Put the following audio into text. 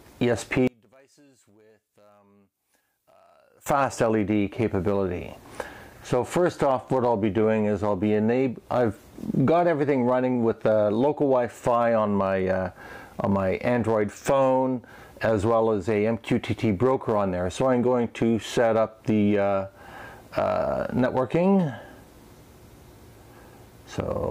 ESP devices with um, uh, FastLED capability. So first off, what I'll be doing is I'll be enable. I've got everything running with uh, local Wi-Fi on my uh, on my Android phone as well as a MQTT broker on there. So I'm going to set up the uh, uh, networking. So